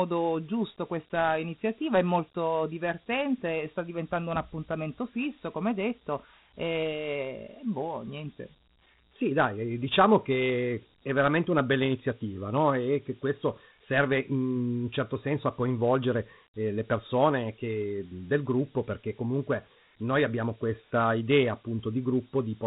modo giusto questa iniziativa, è molto divertente, sta diventando un appuntamento fisso, come detto, e boh, niente. Sì, dai, diciamo che è veramente una bella iniziativa, no? E che questo serve in un certo senso a coinvolgere eh, le persone che, del gruppo, perché comunque noi abbiamo questa idea appunto di gruppo di